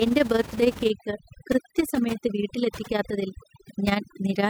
എന്‍റെ birthday cake കൃത്യസമയത്ത് വീട്ടിൽ എത്തിക്കാത്തതിൽ ഞാൻ